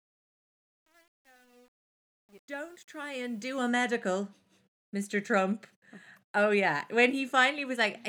Is, as a hard no. Don't try and do a medical, Mr. Trump. Oh, yeah. When he finally was like,